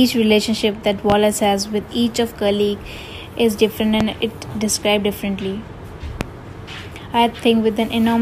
each relationship that Wallace has with each of colleague is different and it described differently. I think with an enormous